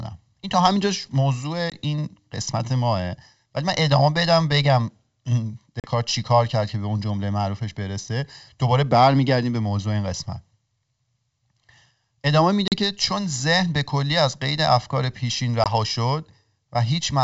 این تا همینجاش موضوع این قسمت ماه ولی من ادامه بدم بگم دکارت چی کار کرد که به اون جمله معروفش برسه دوباره برمیگردیم به موضوع این قسمت ادامه میده که چون ذهن به کلی از قید افکار پیشین رها شد و هیچ